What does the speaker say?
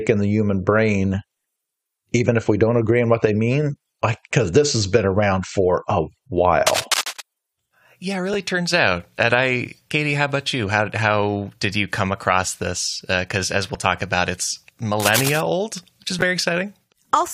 in the human brain even if we don't agree on what they mean, like because this has been around for a while. Yeah, it really turns out. And I, Katie, how about you? How how did you come across this? Because uh, as we'll talk about, it's millennia old, which is very exciting. Also,